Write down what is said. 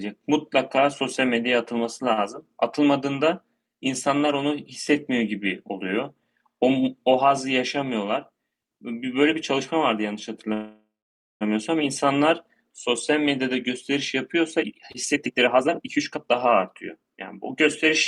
Mutlaka sosyal medyaya atılması lazım. Atılmadığında insanlar onu hissetmiyor gibi oluyor. O, o hazzı yaşamıyorlar. Böyle bir çalışma vardı yanlış hatırlamıyorsam. İnsanlar sosyal medyada gösteriş yapıyorsa hissettikleri hazlar 2-3 kat daha artıyor. Yani bu gösteriş,